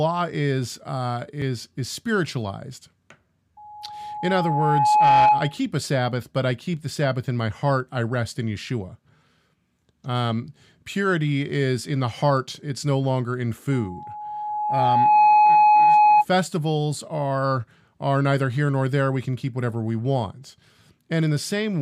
law is uh, is is spiritualized. In other words, uh, I keep a Sabbath, but I keep the Sabbath in my heart. I rest in Yeshua. Um, purity is in the heart. It's no longer in food. Um, festivals are are neither here nor there. We can keep whatever we want. And in the same